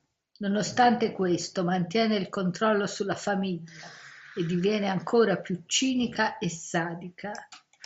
Nonostante questo mantiene il controllo sulla Famiglia e diviene ancora più cinica e sadica.